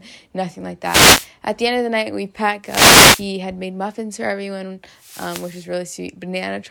nothing like that. At the end of the night, we pack up. He had made muffins for everyone, um, which was really sweet banana